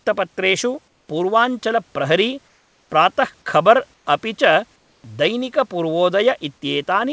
पूर्वाञ्चलप्रहरी, प्रातःखबर् अपि च दैनिकपूर्वोदय इत्येतानि